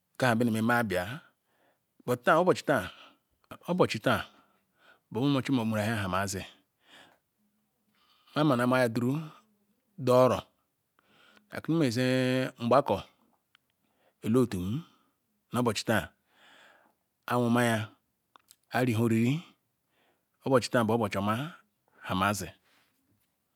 edi-aha obochi tah obochi tah me-la nhe ma-maz nma bia duru oro like nme ze ngbakor elelūm nu obochi tah ayi nwu nmaya ayi vi nhe oriri obochi tah buh obochi omah nhemazi.